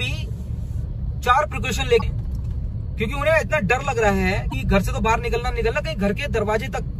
भी चार प्रिकॉशन लेके हैं क्योंकि उन्हें इतना डर लग रहा है कि घर से तो बाहर निकलना निकलना कहीं घर के दरवाजे तक